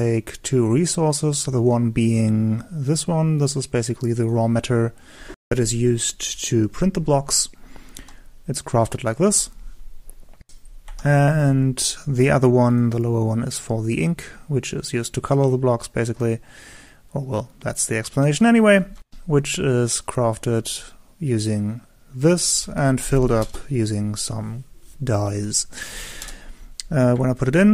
take two resources, the one being this one. This is basically the raw matter that is used to print the blocks. It's crafted like this. And the other one, the lower one, is for the ink, which is used to color the blocks, basically. oh well, that's the explanation anyway which is crafted using this and filled up using some dyes. Uh, when I put it in,